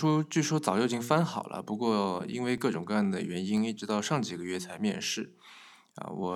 书据说早就已经翻好了，不过因为各种各样的原因，一直到上几个月才面世。啊，我